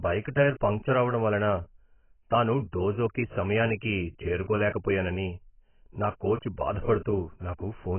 bike tyre puncture అవడం వలన తాను డోజోకి సమయానికి చేరుకోలేకపోయానని నా కోచ్ బాధపడుతూ నాకు ఫోన్